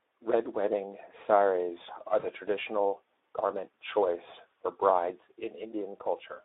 Red wedding saris are the traditional garment choice for brides in Indian culture.